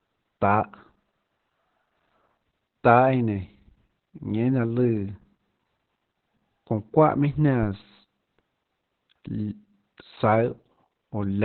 tahå, tahå eínã nénå ñenhê nanhå lùã çounã çuáhà minhà jniánãss saøhå oå